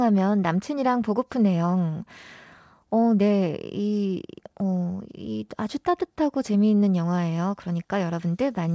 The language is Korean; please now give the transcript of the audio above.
개봉하면 남친이랑 보고프네요. 어, 네. 이, 어, 이 아주 따뜻하고 재미있는 영화예요. 그러니까 여러분들 많이